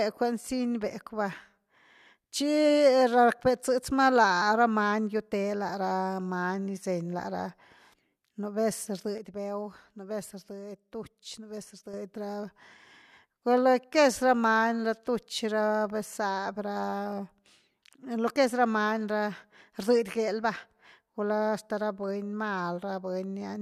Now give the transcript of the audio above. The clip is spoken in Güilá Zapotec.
beku’ ziny beku’va chi rakve s>sma la ra maangy guiutee la raa’ b>zeny, nu vez r>d>y beu, nu vez r>d>y túchy, nu vez r>d>y ra lo que es ra maany ra túchy, ra beezâby, ra lo que es ra maany ra r>d>y gêelva guula hashta ra buny mal ra buny,